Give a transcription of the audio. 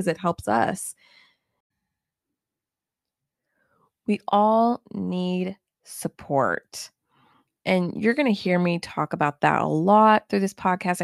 it helps us. We all need support. And you're going to hear me talk about that a lot through this podcast.